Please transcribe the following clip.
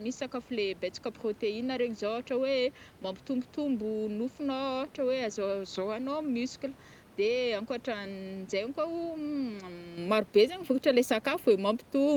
misy le sakafo betsaka protéine regny zao ôhatra oe mampitombotombo nofonao ôtra oe azao azoagnao muscle, de akôhatran zegny koa maro be zegny vokatry le sakafo e mampitombo